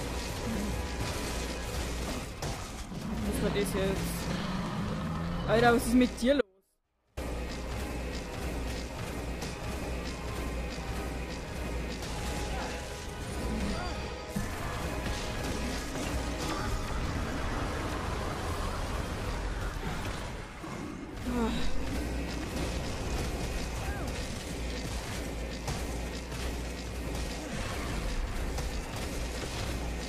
das jetzt? Alter, was ist mit dir